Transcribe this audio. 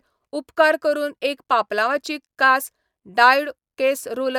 उपकार करून एक पापलांवाची कास डायोउ केंस रोलर